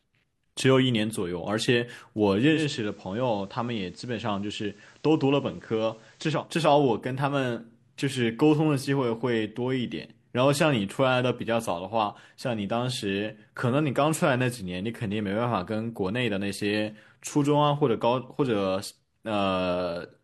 只有一年左右，而且我认识的朋友，他们也基本上就是都读了本科，至少至少我跟他们就是沟通的机会会多一点。然后像你出来的比较早的话，像你当时可能你刚出来那几年，你肯定没办法跟国内的那些初中啊或者高或者呃